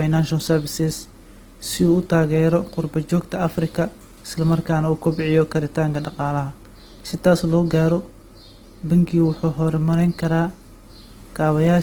financial services si uu u taageero qurbo-joogta Afrika isla markaana u kobciyo karitaanka dhaqaalaha. Si taas loo gaaro, bangigu wuxuu horumarin karaa kaabayaasha